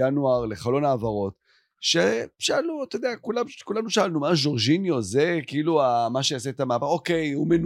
ינואר, לחלון העברות, ששאלו, אתה יודע, כולם, כולנו שאלנו, מה ז'ורג'יניו זה כאילו ה- מה שיעשה את המעבר, אוקיי, הוא